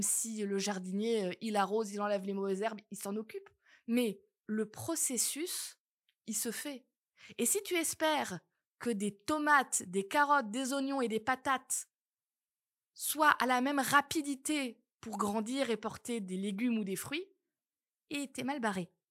si le jardinier, euh, il arrose, il enlève les mauvaises herbes, il s'en occupe. Mais le processus, il se fait. Et si tu espères que des tomates, des carottes, des oignons et des patates soient à la même rapidité pour grandir et porter des légumes ou des fruits, et t'es mal barré.